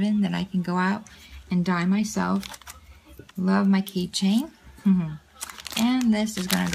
ribbon that I can go out and dye myself. Love my keychain. and this is going to